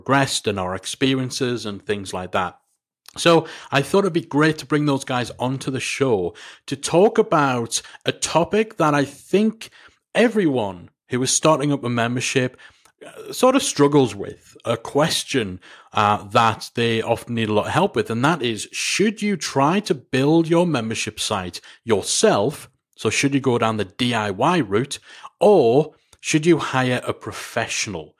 progressed and our experiences and things like that. So I thought it'd be great to bring those guys onto the show to talk about a topic that I think everyone who is starting up a membership sort of struggles with a question uh, that they often need a lot of help with, and that is should you try to build your membership site yourself? So, should you go down the DIY route or should you hire a professional?